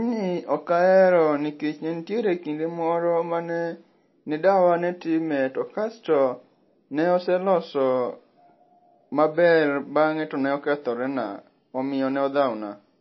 Tijni ok ahero nikech ne nitiere kinde moro mane ne dawa ne time to kasto ne oseloso maber bang'e to ne okethore na . Omiyo ne odhawo na.